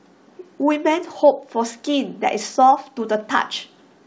women hope for skin that is soft to the touch